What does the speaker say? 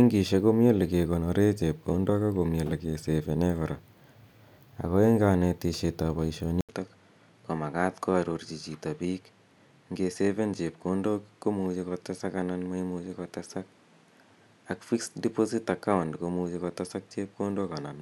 benkisiek komi olegegonoren chepkondok ak komi olegesefene kora. Ko eng konetisietab boisionitok komagat koarorchi chito biik ngesefen chepkondok komuchi kotesak anan maimuchi kotesak ak fixed deposit account komuchi kotesak chepkondok anan